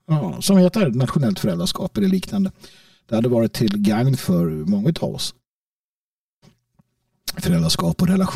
ja, som heter Nationellt föräldraskap eller liknande. Det hade varit till gagn för många av oss. Föräldraskap och relationer